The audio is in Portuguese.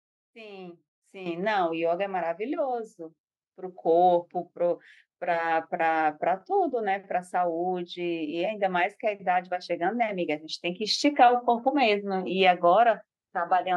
Sim, sim. Não, o yoga é maravilhoso para o corpo, para para tudo, né? Para a saúde. E ainda mais que a idade vai chegando, né, amiga? A gente tem que esticar o corpo mesmo. E agora, trabalhando